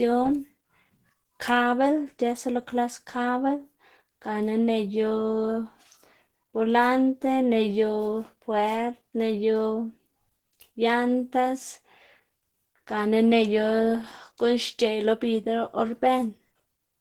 kabl, ic̲h̲ësa lo klas kabl gana neyu volante, neyu puert, neyu yantas gana neyu guꞌn xc̲h̲eꞌ lo bidr or bën.